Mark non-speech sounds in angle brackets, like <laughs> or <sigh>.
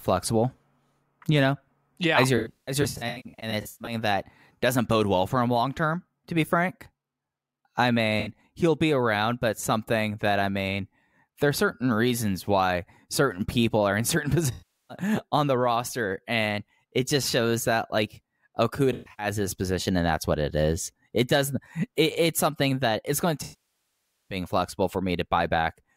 flexible. You know, yeah. As you're as you're saying, and it's something that doesn't bode well for him long term. To be frank, I mean, he'll be around, but something that I mean, there are certain reasons why certain people are in certain <laughs> positions on the roster, and it just shows that like Okuda has his position, and that's what it is. It doesn't. It, it's something that it's going to being flexible for me to buy back